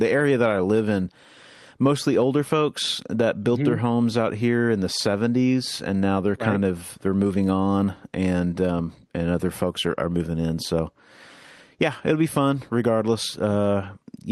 area that I live in, mostly older folks that built mm-hmm. their homes out here in the 70s, and now they're right. kind of they're moving on, and um, and other folks are, are moving in. So yeah, it'll be fun regardless. Uh, you